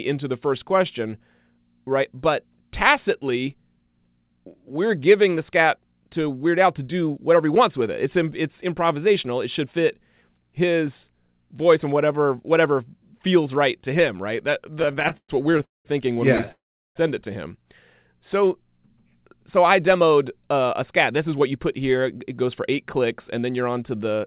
into the first question, right? But tacitly, we're giving the scat to Weird Al to do whatever he wants with it. It's it's improvisational. It should fit his voice and whatever whatever feels right to him. Right. That, that that's what we're thinking when yeah. we send it to him. So so I demoed uh, a scat. This is what you put here. It goes for eight clicks, and then you're on to the